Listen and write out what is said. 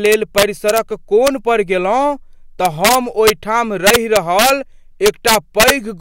लेल परिसरक कोन पर गेलहुँ तऽ हम ओहिठाम रहि रहल एकटा पैघ